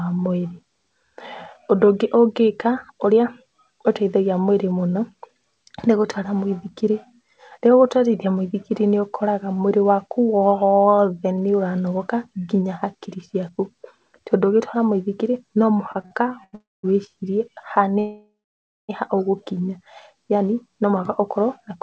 wa mũĩrĩ. Ũndũ ũngĩ ũngĩka ũrĩa ũteithagia mũĩrĩ mũno nĩgũtwara mũithikiri, rĩrĩa ũgũtwarithia mũithikiri nĩ ũkoraga mwĩrĩ waku woothe nĩũranogoka nginya hakiri ciaku, tondũ ũgĩtwara mũithikiri no mũhaka wĩcirie haha nĩ ha ũgũkinya, yaani no mũhaka ũkorwo na